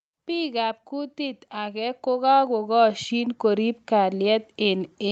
pikap kutit agee kokakokashin korip kaliet eng emet